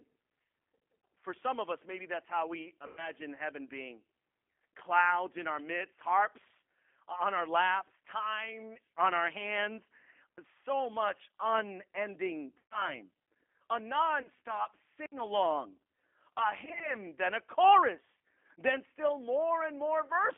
for some of us, maybe that's how we imagine heaven being clouds in our midst, harps on our laps, time on our hands, so much unending time, a nonstop sing along, a hymn, then a chorus, then still more and more